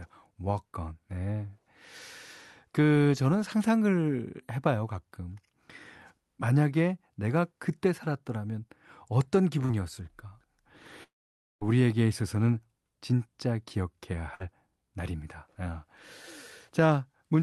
Walk on. 네. 그 저는 상상을 해봐요 가끔. 만약에 내가 그때 살았더라면 어떤 기분이었을까? 우리에게 있어서는 진짜 기억해야 할 날입니다. 아. 자,